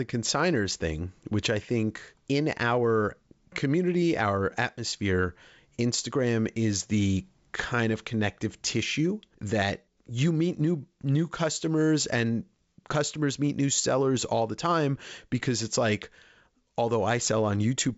the consigners thing, which I think in our community, our atmosphere, Instagram is the kind of connective tissue that you meet new new customers and customers meet new sellers all the time because it's like although I sell on YouTube